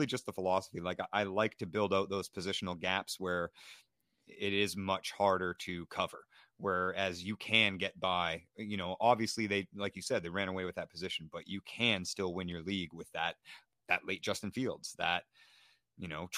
just the philosophy. Like I, I like to build out those positional gaps where it is much harder to cover. Whereas you can get by, you know, obviously they, like you said, they ran away with that position, but you can still win your league with that, that late Justin Fields, that, you know,